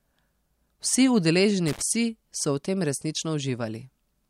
Vsi udeleženi psi so v tem resnično uživali.